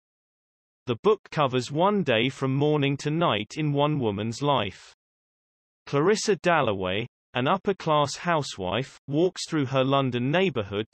The book covers one day from morning to night in one woman's life. Clarissa Dalloway, an upper-class housewife, walks through her London neighbourhood